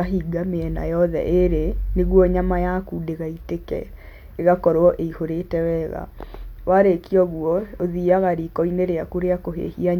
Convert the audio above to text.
ũkahinga mĩena yothe ĩrĩ, nĩguo nyama yaku ndĩgaitĩke, ĩgakorwo ĩihũrĩte wega. Warĩkia ũguo, ũthiaga riko-inĩ rĩaku rĩa kũhĩhia